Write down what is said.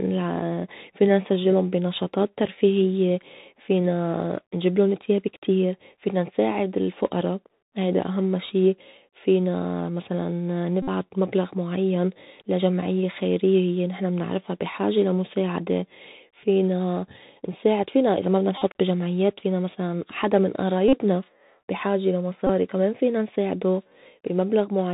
نلعا فينا نسجّلُن بي نشاطات ترفيهيّة، فينا نجبلُن تياب كتير، فينا نساعد الفُئرا هيدا أهمّا شي، فينا مسلاً نبعت مبلغ مُعيّن لا جمعيّة خيريّة هيّ نحن منعرفا بي حاجة لا مُساعدة، فينا نساعد فينا إذا ما بدنا نحُط بي جمعيّات، فينا مسلاً حدا من ئرايبنا بي حاجة لا مصاري كمان فينا نساعدو بي مبلغ